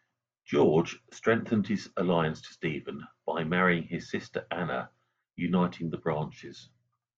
George strengthened his alliance to Stephen by marrying his sister Anna, uniting the branches.